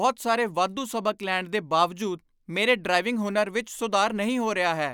ਬਹੁਤ ਸਾਰੇ ਵਾਧੂ ਸਬਕ ਲੈਣ ਦੇ ਬਾਵਜੂਦ ਮੇਰੇ ਡਰਾਈਵਿੰਗ ਹੁਨਰ ਵਿੱਚ ਸੁਧਾਰ ਨਹੀਂ ਹੋ ਰਿਹਾ ਹੈ।